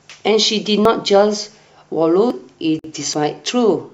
and she did not just wallow in despite though